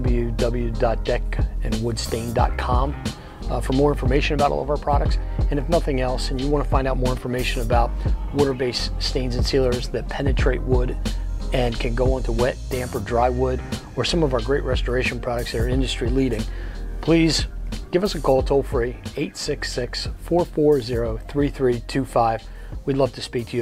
www.deckandwoodstain.com uh, for more information about all of our products. And if nothing else, and you want to find out more information about water-based stains and sealers that penetrate wood and can go onto wet, damp, or dry wood, or some of our great restoration products that are industry leading, please give us a call toll free 866-440-3325. We'd love to speak to you